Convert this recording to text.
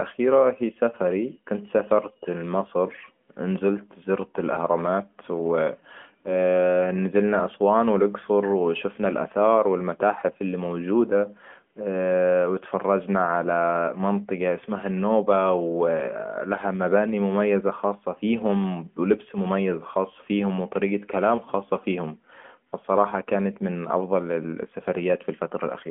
الأخيرة هي سفري كنت سافرت لمصر نزلت زرت الأهرامات و نزلنا اسوان والأقصر وشفنا الأثار والمتاحف اللي موجودة وتفرجنا على منطقة اسمها النوبة ولها مباني مميزة خاصة فيهم ولبس مميز خاص فيهم وطريقة كلام خاصة فيهم. فالصراحة كانت من افضل السفريات في الفترة الأخيرة